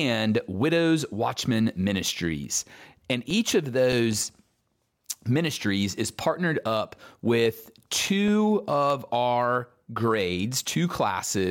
and Widows Watchman Ministries. And each of those Ministries is partnered up with two of our grades, two classes,